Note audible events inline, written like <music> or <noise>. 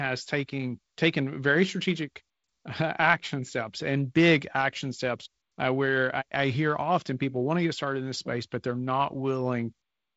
has taken taken very strategic <laughs> action steps and big action steps uh, where I, I, hear often people want to get started in this space, but they're not willing